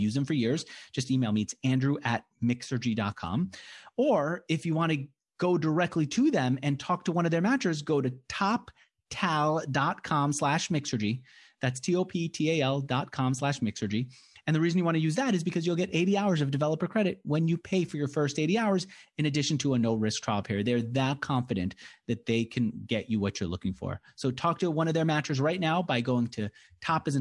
used them for years just email me it's andrew at mixergy.com or if you want to go directly to them and talk to one of their matchers, go to toptal.com slash mixergy. That's T-O-P-T-A-L dot com slash mixergy. And the reason you want to use that is because you'll get 80 hours of developer credit when you pay for your first 80 hours, in addition to a no risk trial period. They're that confident that they can get you what you're looking for. So talk to one of their matchers right now by going to top is in